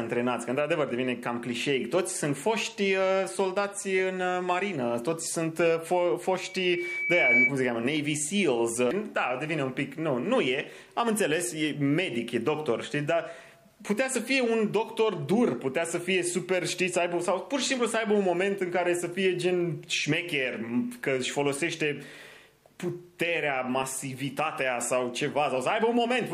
antrenați, că într-adevăr devine cam clișeic. Toți sunt foști uh, soldați în uh, marină, toți sunt uh, fo- foști de aia, cum se cheamă, Navy SEALs. Da, devine un pic, nu, nu e. Am înțeles, e medic, e doctor, știi, dar putea să fie un doctor dur, putea să fie super, știi, să aibă, sau pur și simplu să aibă un moment în care să fie gen șmecher, că își folosește puterea, masivitatea sau ceva, sau să aibă un moment, pur